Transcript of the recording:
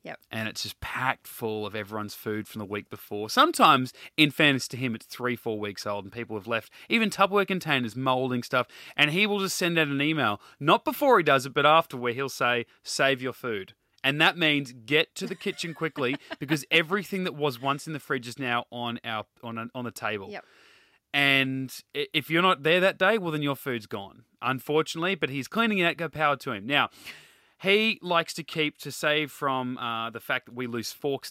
Yep. And it's just packed full of everyone's food from the week before. Sometimes, in fairness to him, it's three, four weeks old, and people have left even Tupperware containers, molding stuff. And he will just send out an email, not before he does it, but after, where he'll say, Save your food. And that means get to the kitchen quickly because everything that was once in the fridge is now on our on on the table. Yep. And if you're not there that day, well, then your food's gone, unfortunately. But he's cleaning it out. Go power to him. Now, he likes to keep to save from uh, the fact that we lose forks